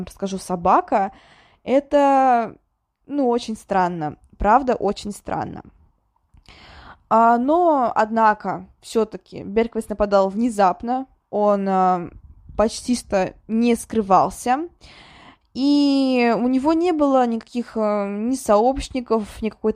расскажу, собака, это, ну, очень странно, правда, очень странно. А, но, однако, все-таки Берквист нападал внезапно, он а, почти что не скрывался, и у него не было никаких а, ни сообщников, ни какой-то